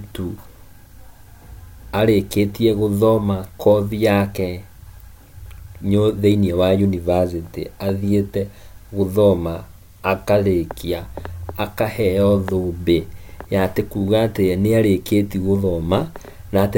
arĩkĩtie guthoma kothi yake thĩiniĩ wa yunibacĩtĩ athieĩte gũthoma akarĩkia, akaheo thũmbĩ ya atĩ kuuga atĩ nĩarĩkĩtie gũthoma, na atĩ